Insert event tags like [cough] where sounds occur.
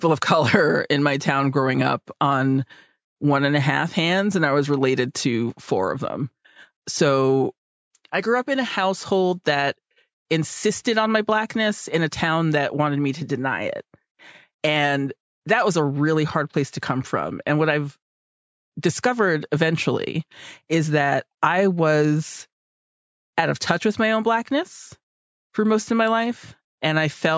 of [laughs] color in my town growing up on one and a half hands, and I was related to four of them. So I grew up in a household that insisted on my blackness in a town that wanted me to deny it. And that was a really hard place to come from. And what I've discovered eventually is that I was out of touch with my own blackness for most of my life. And I